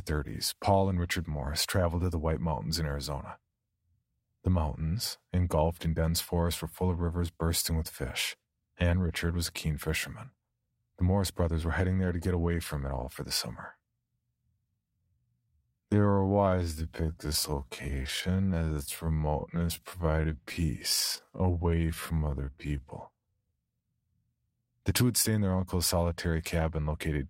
30s, Paul and Richard Morris, traveled to the White Mountains in Arizona. The mountains, engulfed in dense forests, were full of rivers bursting with fish, and Richard was a keen fisherman. The Morris brothers were heading there to get away from it all for the summer. They were wise to pick this location as its remoteness provided peace away from other people. The two would stay in their uncle's solitary cabin located